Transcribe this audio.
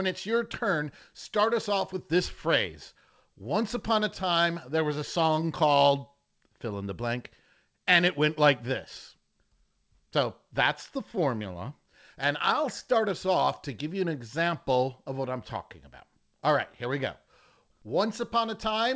it's your turn, start us off with this phrase. Once upon a time, there was a song called fill in the blank, and it went like this. So that's the formula. And I'll start us off to give you an example of what I'm talking about. All right, here we go. Once upon a time,